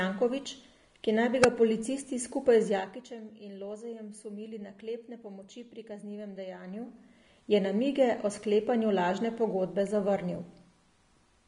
Janković, ki naj bi ga policisti skupaj z Jakičem in Lozejem sumili naklepne pomoči pri kaznivem dejanju, je namige o sklepanju lažne pogodbe zavrnil.